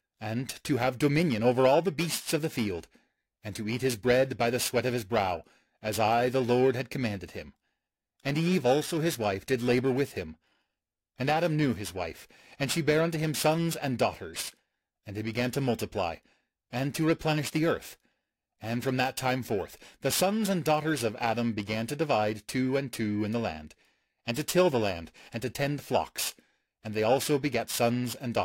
and to have dominion over all the beasts of the field, and to eat his bread by the sweat of his brow, as I the Lord had commanded him. And Eve also his wife did labor with him. And Adam knew his wife, and she bare unto him sons and daughters. And they began to multiply, and to replenish the earth. And from that time forth, the sons and daughters of Adam began to divide two and two in the land, and to till the land, and to tend flocks. And they also begat sons and